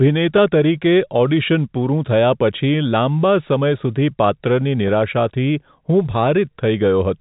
અભિનેતા તરીકે, ઓડિશન પૂરું થયા પછી લાંબા સમય સુધી પાત્રની નિરાશાથી હું ભારિત થઈ ગયો